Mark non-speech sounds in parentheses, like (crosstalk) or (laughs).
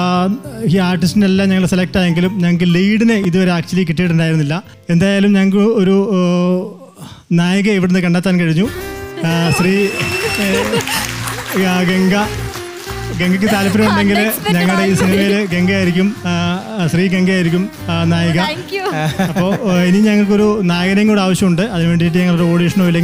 ഈ ആർട്ടിസ്റ്റിനെല്ലാം ഞങ്ങൾ സെലക്ട് ആയെങ്കിലും ഞങ്ങൾക്ക് ലീഡിനെ ഇതുവരെ ആക്ച്വലി കിട്ടിയിട്ടുണ്ടായിരുന്നില്ല എന്തായാലും ഞങ്ങൾക്ക് ഒരു നായിക ഇവിടുന്ന് കണ്ടെത്താൻ കഴിഞ്ഞു ശ്രീ ഗംഗ ഗംഗയ്ക്ക് താല്പര്യം ഉണ്ടെങ്കിൽ (laughs) ഞങ്ങളുടെ ഈ സിനിമയിൽ ഗംഗയായിരിക്കും ശ്രീ ഗംഗയായിരിക്കും നായിക അപ്പോൾ ഇനി ഞങ്ങൾക്കൊരു നായകനെയും കൂടെ ആവശ്യമുണ്ട് അതിന് വേണ്ടിയിട്ട് ഞങ്ങളൊരു ഓഡീഷനോ